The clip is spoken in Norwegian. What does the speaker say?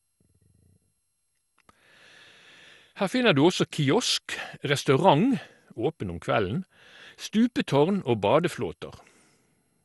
Her finner du også kiosk, restaurant (åpen om kvelden), stupetårn og badeflåter.